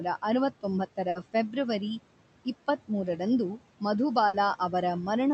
ಅರವತ್ತೊಂಬತ್ತರ February ಇಪ್ಪತ್ತ್ಮೂರರಂದು ಮಧುಬಾಲಾ ಅವರ